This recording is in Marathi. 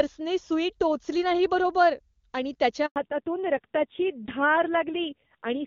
नर्सने सुई टोचली नाही बरोबर आणि त्याच्या हातातून रक्ताची धार लागली आणि